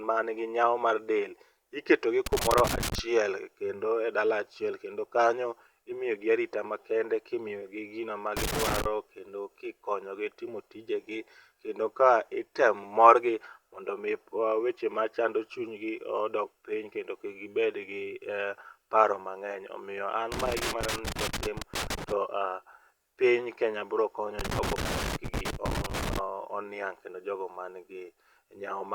manigi nyao mar del, iketogi kumoro achiel kendo e dala achiel kendo kanyo imiyo gi arita ma kende kimiyo gi gino magidwaro kendo kikonyogi timo tijegi kendo ka item morgi mondo mi weche machando chunygi odok piny kendo kik gibed gi paro mangeny. Omiyo an ma egima aneno ni kotim to piny Kenya biro konyo jogo ma hikgi oniang' kendo jogo man gi nyao